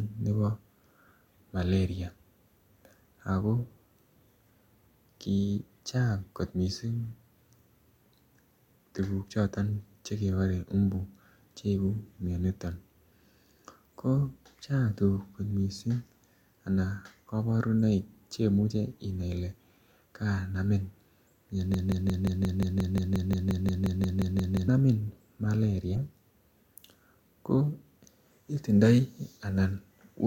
nebo malaria ako kichang kot missing tukuk choton chekebore mbu cheibu mioniton ko chang tukuk missing anan koborunoik cheimuche inai ile kanamin mioniton. ngonamin maleria ko itindoi anan